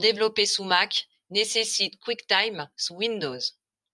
développé sous Mac, nécessite QuickTime sous Windows.